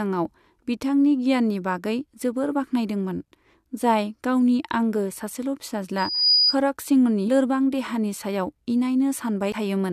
सिगाङाव बिथांनि गियाननि बागै जोबोर बाख्नायदोंमोन, जाय गावनि आंगो सासेल' फिसाज्ला खरक सिंहनि लोरबां देहानि सायाव इनायनो सानबाय थायोमोन।